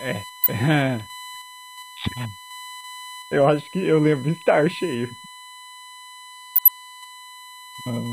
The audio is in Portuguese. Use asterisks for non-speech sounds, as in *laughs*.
É. *laughs* Eu acho que eu lembro de estar cheio.